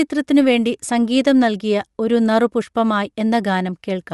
ചലചിത്രത്തിനുവേണ്ടി സംഗീതം നൽകിയ ഒരു നറു പുഷ്പമായ് എന്ന ഗാനം കേൾക്കാം